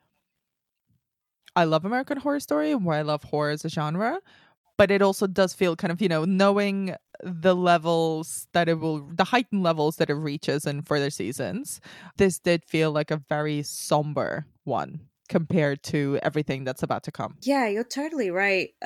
I love American Horror Story, and why I love horror as a genre, but it also does feel kind of, you know, knowing the levels that it will, the heightened levels that it reaches in further seasons, this did feel like a very somber one compared to everything that's about to come. Yeah, you're totally right